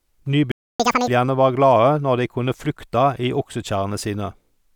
Nybyggjarfamiliane var glade når dei kunne flykta i oksekjerrene sine.